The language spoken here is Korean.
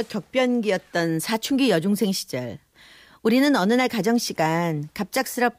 격변기였던 사춘기 여중생 시절 우리는 어느 날 가정 시간 갑작스럽게